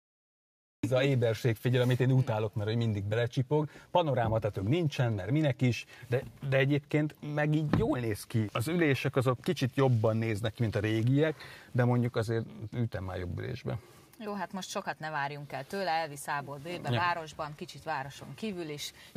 ez a éberség figyel, amit én utálok, mert hogy mindig belecsipog. Panorámatetőbb nincsen, mert minek is, de, de egyébként meg így jól néz ki. Az ülések azok kicsit jobban néznek mint a régiek, de mondjuk azért ültem már jobb ülésbe. Jó, hát most sokat ne várjunk el tőle, Elvi Szábor Bébe, ja. városban, kicsit városon kívül is,